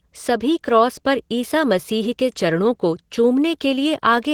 सभी क्रॉस पर ईसा मसीह के चरणों को चूमने के लिए आगे